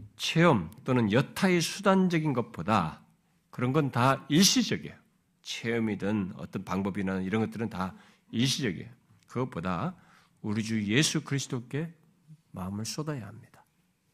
체험 또는 여타의 수단적인 것보다 그런 건 다 일시적이에요. 체험이든 어떤 방법이나 이런 것들은 다 일시적이에요. 그것보다 우리 주 예수 그리스도께 마음을 쏟아야 합니다.